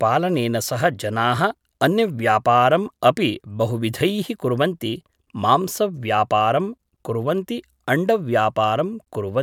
पशुपालनेन सह जनाः अन्यव्यापारम् अपि बहुविधैः कुर्वन्ति मांसव्यापरं कुर्वन्ति अण्डव्यापारं कुर्वन्ति